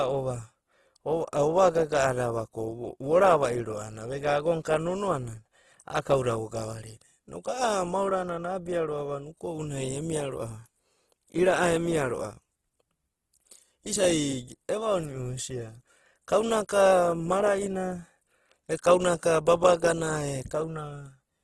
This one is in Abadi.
o ova gaga'adava ko vora vairo a'ana vega agon ka nonoa nanai a'a kauda vogavarida. Inoku a'a maorana a'abia ro'ava inoku uko'unai emia ro'ava, ira'a emia ro'ava. Isa'i evaono'u esia kauna ka mara'ina e kauna ka babagana e